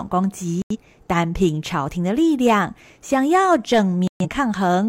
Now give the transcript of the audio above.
攻击。单凭朝廷的力量，想要正面抗衡